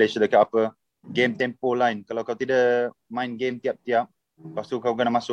Malaysia dekat apa game tempo lain kalau kau tidak main game tiap-tiap lepas tu kau kena masuk